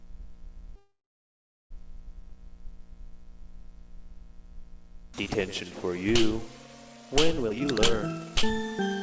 Detention for you. When will you learn?